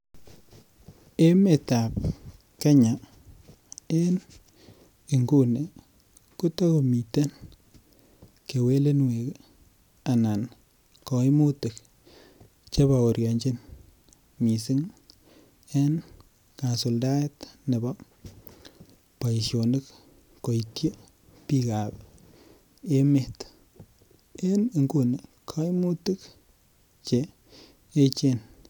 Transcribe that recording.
Emetab Kenya en nguni kotakomiten kewelinwek anan koimutik Che baorionjin mising en kasuldaet ab boisionik koityi bikap emet en nguni koimutik Che echen